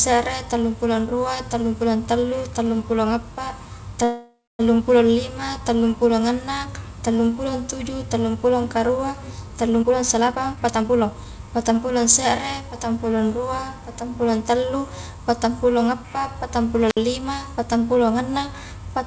sere, tallung pulong rua, tallung pulong tallu, tallung pulong appa, tallung pulong lima, tallung pulong annang, tallung pulong tuju, tallung pulong karua, tallung pulong salapang, patang pulo, patang pulong sere, patang pulong rua, patang pulong tallu, patang pulong appa, patang pulong lima, patang pulong annang,